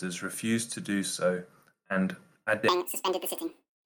refused to do so, and Adeang suspended the sitting.